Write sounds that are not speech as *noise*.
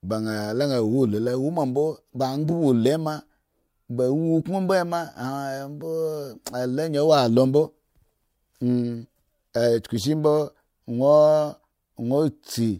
ba an lula an wo ulu lo awo ma mbo, ba angbra ulu ame, ba wukun mbo ame a lu yi a wolo mbo *unintelligible* a chuku shimbo wontsi